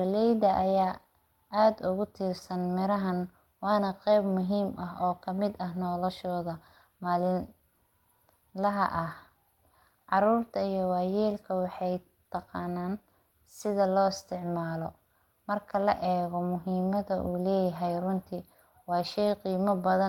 leyda aya aad ogu tirsan mirahan wana qeb muhiim ah kamiid ah noloshodha malin laha ah, carurta iyo wayelka waxee taqanan sitha lo isticmalo marka laego muhiimaada u leyahay waa shey qolimo badan